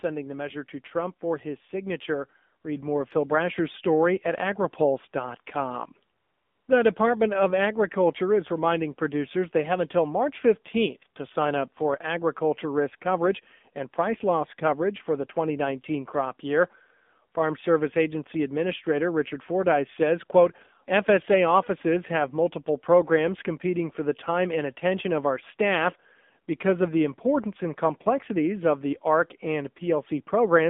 sending the measure to Trump for his signature. Read more of Phil Brasher's story at agripulse.com. The Department of Agriculture is reminding producers they have until March 15th to sign up for agriculture risk coverage and price loss coverage for the 2019 crop year. Farm Service Agency Administrator Richard Fordyce says, quote, FSA offices have multiple programs competing for the time and attention of our staff. Because of the importance and complexities of the ARC and PLC programs,